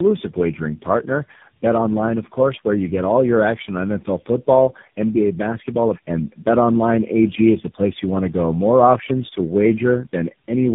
exclusive wagering partner. Bet Online, of course, where you get all your action on NFL football, NBA basketball, and Bet Online AG is the place you want to go. More options to wager than